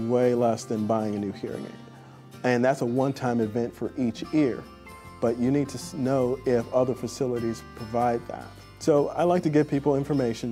way less than buying a new hearing aid. And that's a one-time event for each ear, but you need to know if other facilities provide that. So I like to give people information